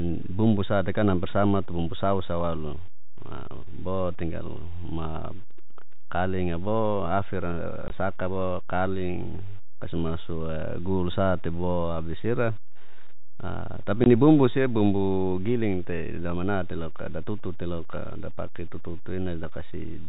Bumbu sate kan ampir sama sama tu bumbu sausa walu bo tinggal ma kaling'a bo afira saka bo kaling kasmasu gul sati bo abis ira tapi nu bumbu si bubmbu giling tei dama mna tei loka datutu tei loka dapaki